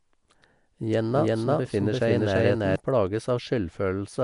Jenna, som befinner seg i nærheten, plages av skyldfølelse.